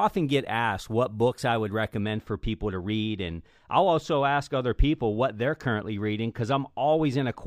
often get asked what books I would recommend for people to read, and I'll also ask other people what they're currently reading because I'm always in a